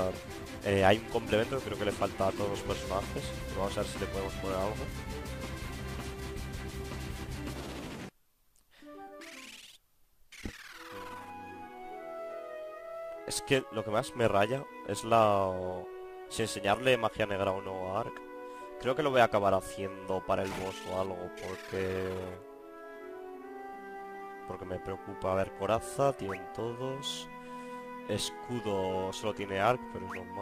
Eh, hay un complemento que creo que le falta a todos los personajes. vamos a ver si le podemos poner algo. Es que lo que más me raya es la... Si enseñarle magia negra o no a Ark. Creo que lo voy a acabar haciendo para el boss o algo, porque... Porque me preocupa. A ver, coraza, tienen todos... Escudo solo tiene arc, pero es